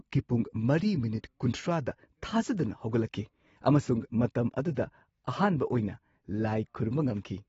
ꯑꯌꯨꯛꯀꯤ ꯄꯨꯡ ꯴:꯳꯰ꯗ ꯊꯥꯖꯗꯅ ꯍꯧꯒꯠꯂꯛꯈꯤ ꯑꯃꯁꯨꯡ ꯃꯇꯝ ꯑꯗꯨꯗ ꯑꯍꯥꯟꯕ ꯑꯣꯏꯅ ꯂꯥꯏ ꯈꯨꯔꯨꯝꯕ ꯉꯝꯈꯤ ꯫